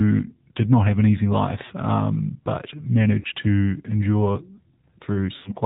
did not have an easy life, um, but managed to endure through some quite